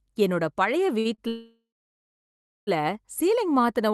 என்னோட பழைய வீட்ல சீலிங் மாத்துன